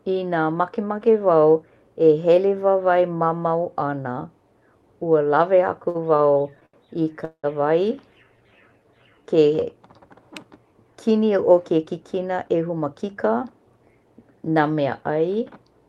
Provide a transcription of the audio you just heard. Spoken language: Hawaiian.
Inā makemake wau e hele wāwae mamau ana, ua lawe aku wau i ka wai, ke kini o ke kino o ke makika, nā mea ʻai,